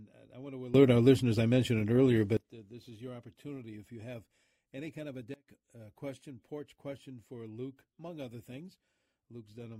I want to alert our listeners. I mentioned it earlier, but this is your opportunity. If you have any kind of a deck uh, question, porch question for Luke, among other things, Luke's done a